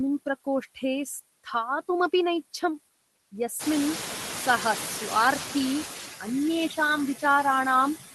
प्रकोष्ठे स्थातुमपि नैच्छं यस्मिन् सः स्वार्थी, अन्येषां विचाराणां